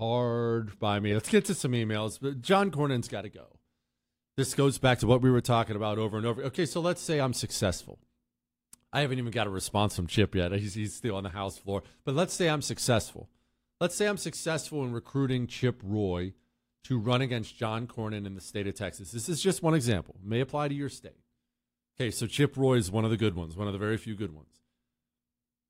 hard by me. Let's get to some emails. But John Cornyn's got to go. This goes back to what we were talking about over and over. Okay, so let's say I'm successful. I haven't even got a response from Chip yet. He's, he's still on the House floor. But let's say I'm successful let's say I'm successful in recruiting Chip Roy to run against John Cornyn in the state of Texas. This is just one example, it may apply to your state. Okay, so Chip Roy is one of the good ones, one of the very few good ones.